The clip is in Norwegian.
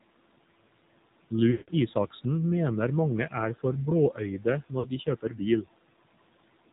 Lund-Isaksen mener mange er for blåøyde de kjøper bil.